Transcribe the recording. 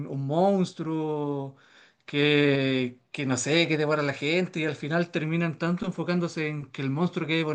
un monstruo que, que, no sé, que devora a la gente y al final terminan tanto enfocándose en que el monstruo quede